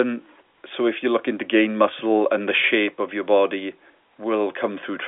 So if you're looking to gain muscle and the shape of your body, will come through